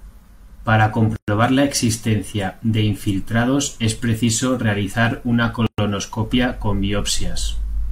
Para comprobar la existencia de infiltrados es preciso realizar una colonoscopia con biopsias.